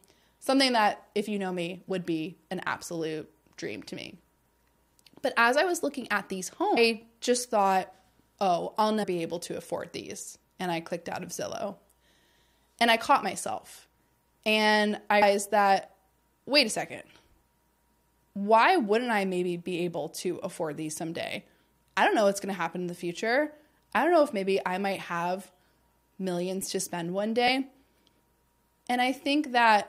something that, if you know me, would be an absolute dream to me. But as I was looking at these homes, I just thought, oh, I'll never be able to afford these. And I clicked out of Zillow. And I caught myself. And I realized that, wait a second, why wouldn't I maybe be able to afford these someday? I don't know what's going to happen in the future. I don't know if maybe I might have millions to spend one day. And I think that